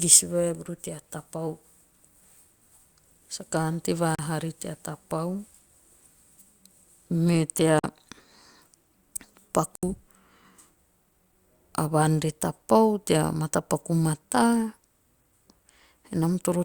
vigis vaevuru tea tapau. Saka ante vaha haari tea tapau. Me tea paku. a vaan re tapau tea matapaku mataa. nam oro